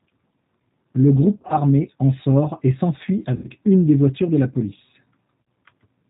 Le groupe armé en sort et s'enfuit avec une des voitures de la police.